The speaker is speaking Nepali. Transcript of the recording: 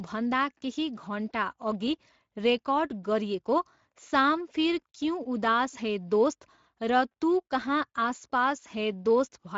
हुनुभन्दा केही घन्टाअघि रेकर्ड गरिएको शाम फिर क्यूँ उदास है दोस्त र तू कहाँ आस पास है दोस्त